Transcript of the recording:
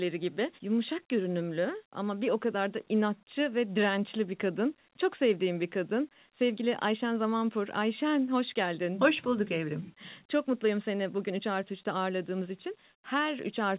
gibi yumuşak görünümlü ama bir o kadar da inatçı ve dirençli bir kadın. Çok sevdiğim bir kadın. Sevgili Ayşen Zamanpur. Ayşen hoş geldin. Hoş bulduk Evrim. Çok mutluyum seni bugün 3 artı 3'te ağırladığımız için. Her 3 artı